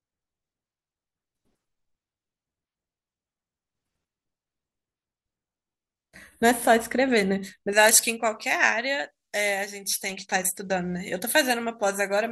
Não é só escrever, né? Mas eu acho que em qualquer área é, a gente tem que estar estudando, né? Eu tô fazendo uma pós agora,